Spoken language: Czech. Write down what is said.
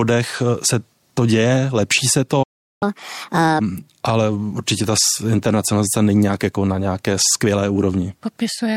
bodech eh, se to děje, lepší se to ale určitě ta internacionalizace není nějak jako na nějaké skvělé úrovni. Popisuje